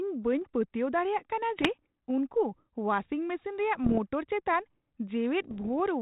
ᱤᱧ ᱵᱟᱹᱧ ᱯᱟᱹᱛᱭᱟᱹᱣ ᱫᱟᱲᱮᱭᱟᱜ ᱠᱟᱱᱟ ᱡᱮ ᱩᱱᱠᱩ ᱳᱣᱟᱥᱤᱝ ᱢᱮᱥᱤᱱ ᱨᱮᱭᱟᱜ ᱢᱳᱴᱚᱨ ᱪᱮᱛᱟᱱ ᱡᱮᱣᱮᱫ ᱵᱷᱳᱨ